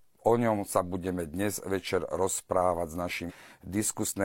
o ňom sa budeme dnes večer rozprávať s našimi v diskusnej